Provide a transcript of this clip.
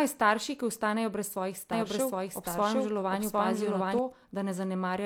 naj starši, ki ostanejo brez svojih staršev, ob svojem žalovanju pazijo na to, da ne zanemarjajo